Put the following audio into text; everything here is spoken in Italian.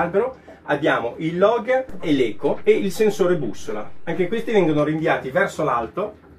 dell'albero abbiamo il log e l'eco e il sensore bussola. Anche questi vengono rinviati verso l'alto.